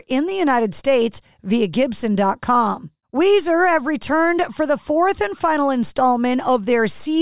in the United States via Gibson.com. Weezer have returned for the fourth and final installment of their Season